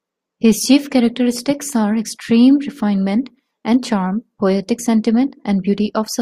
His chief characteristics are extreme refinement and charm, poetic sentiment, and beauty of